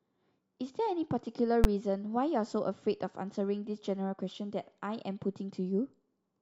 is there any particular reason why you are so afraid of answering this general question that I am putting to you